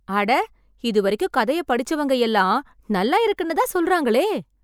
அட! இதுவரைக்கும் கதையப் படிச்சவங்கள் எல்லாம் நல்லா இருக்குன்னு தான் சொல்லுறாங்களே!